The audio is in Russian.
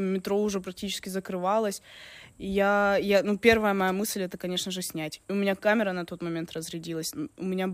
метро уже практически закрывалось. Я, я, ну, первая моя мысль это, конечно же, снять. У меня камера на тот момент разрядилась. У меня